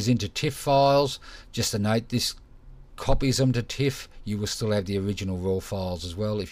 into TIFF files. Just to note, this copies them to TIFF. You will still have the original raw files as well if